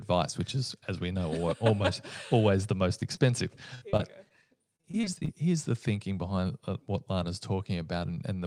advice, which is, as we know, almost always the most expensive. Here but here's the here's the thinking behind uh, what Lana's talking about, and, and the